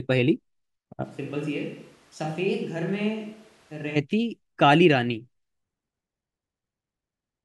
एक पहेली सिंपल सी है सफेद घर में रहती काली रानी